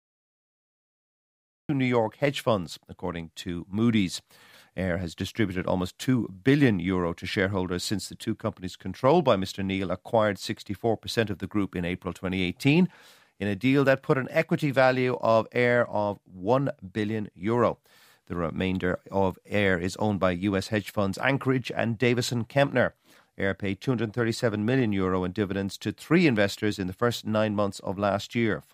New York hedge funds, according to Moody's. Eir has distributed almost 2 billion euro to shareholders since the two companies controlled by Mr. Niel acquired 64% of the group in April 2018 in a deal that put an equity value of Eir of 1 billion euro. The remainder of Eir is owned by US hedge funds Anchorage and Davidson Kempner. Eir paid 237 million euro in dividends to three investors in the first nine months of last year,